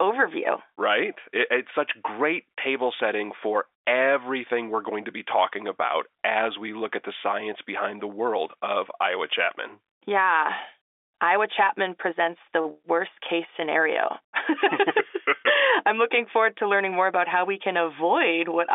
overview. Right? It, it's such great table setting for everything we're going to be talking about as we look at the science behind the world of Iowa Chapman. Yeah. Iowa Chapman presents the worst case scenario. I'm looking forward to learning more about how we can avoid what